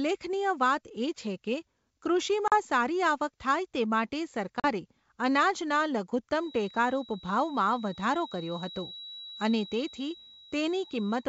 ઉલ્લેખનીય વાત એ છે કે, કૃષિમાં સારી આવક થાય તે માટે સરકારે અનાજના લઘુત્તમ ટેકારૂપ ભાવમાં વધારો કર્યો હતો, અને તેથી તેની કિંમતમાં